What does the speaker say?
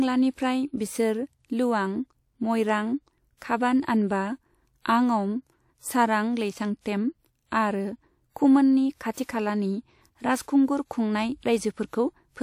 कांलानिफ्राय बिसोर लुवां, मइरां, खाबान आनबा, आंअम, सारां लेइसांथेम आरो खुमोननि खाथि खालानि राजखुंगुर खुंनाय रायजोफोरखौ